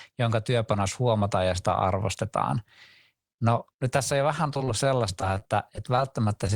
jonka työpanos huomataan ja sitä arvostetaan. No nyt tässä on jo vähän tullut sellaista, että, että välttämättä